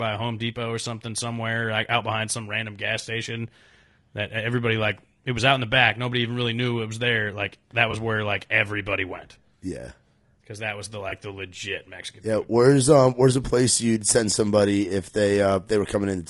by a Home Depot or something somewhere, like out behind some random gas station, that everybody like it was out in the back. Nobody even really knew it was there. Like that was where like everybody went. Yeah because that was the like the legit Mexican. Yeah, food. where's um where's a place you'd send somebody if they uh they were coming into